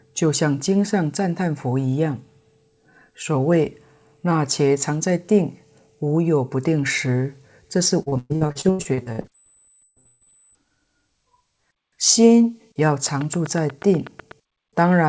就像经上赞叹佛一样，所谓“那且常在定，无有不定时”，这是我们要修学的心要常住在定。当